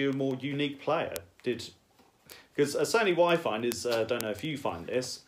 you a more unique player did because certainly what i find is i uh, don't know if you find this